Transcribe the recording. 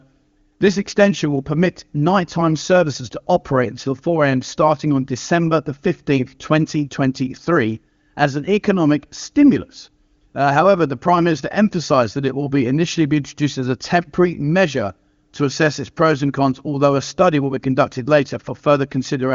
this extension will permit nighttime services to operate until 4 am starting on December the 15th, 2023, as an economic stimulus. Uh, however, the Prime Minister emphasised that it will be initially be introduced as a temporary measure to assess its pros and cons, although a study will be conducted later for further considerations,